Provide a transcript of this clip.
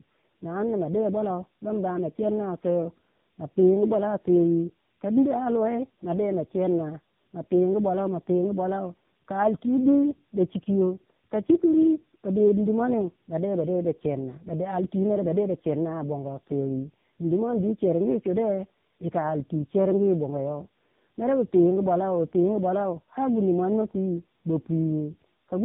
ma amna ma de bwalau bam ba ma chenna a seu ma pingu bwalau a seu wi ka dindi ali wei ma de ma chenna ma pingu bwalau ma pingu bwalau ka ali twi bi ba chikiyo ka chikiri ba de dindi muoni ba de ba de ba chenna ba de ali twi mere ba de ba chenna a bongo seu wi, din muon dwi chergi chude yika ali twi cherrgi bongo yoh. Mere bu pigu bwalou, bu pigu bwalau har gundu muon ma kwi ba pwiwe ka